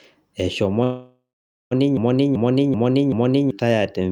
eshomo niye ritaya